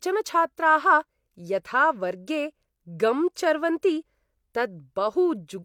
छात्राः यथा वर्गे गम् चर्वन्ति तत् बहु